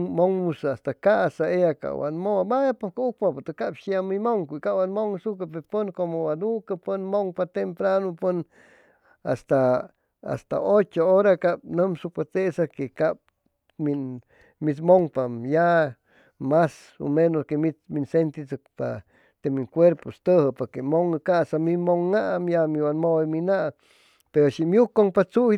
musu asta casa ella ca wa muwa balla pues ca ucpapu tugay shi yamuy mugn'cuy ca wa mugn'sucu pe pun camu wad ucu pun mugn'cuy ca wa mugn'sucu pe pun cumu wad ucu pun mugn'pa tempranu pun asta asta uchu ura cab numshucpa tesa que cab min mis mugn'pa ya mas u menus que mid u sentishucpa te min cuerpu tujupa que mugn'u casa mi mugn'am ya ca mi wa muwe mina'a peru shi um yucugn'pa tsujiti